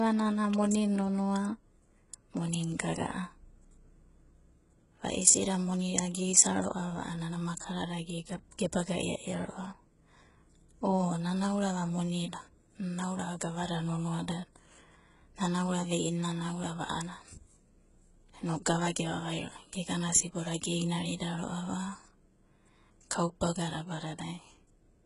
monina nonoa, monina gaga'a. Vaisida monida geisa ro'ava a'anana makadada gebaga iaia ro'ava. O nana aurava monina, a'a gavada nonoa dada nana aura ei'inana, nana aurava a'aenana inoku gava gevavai ro'ava. A'ada sibo da geinarida ro'ava kaubagada abadadai